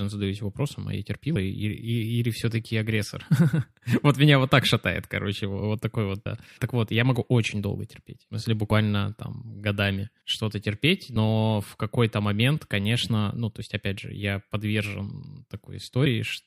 задаюсь вопросом, а я терпила и, и, или все-таки агрессор? Вот меня вот так шатает, короче, вот такой вот, да. Так вот, я могу очень долго терпеть, если буквально там годами что-то терпеть, но в какой-то момент, конечно, ну, то есть, опять же, я подвержен такой истории,